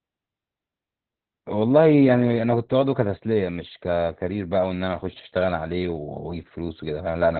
والله يعني انا كنت واخده كتسلية مش ككارير بقى وان انا اخش اشتغل عليه و- واجيب فلوس وكده فاهم لا انا